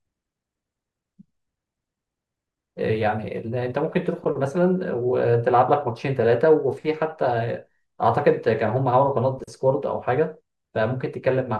يعني ال- انت ممكن تدخل مثلا وتلعب لك ماتشين ثلاثه وفي حتى اعتقد كان هم عملوا قناه ديسكورد او حاجه فممكن تتكلم مع